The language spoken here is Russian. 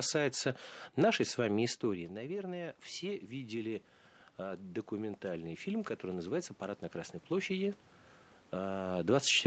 касается нашей с вами истории, наверное, все видели а, документальный фильм, который называется «Парад на Красной площади», 24 а,